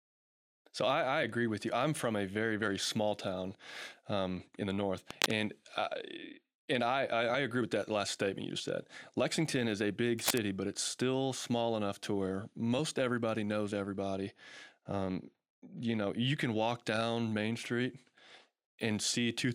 So I, I, agree with you. I'm from a very very small town um, in the north, and I, and I, I agree with that last statement you just said. Lexington is a big city, but it's still small enough to where most everybody knows everybody. Um, you know, you can walk down Main Street and see two,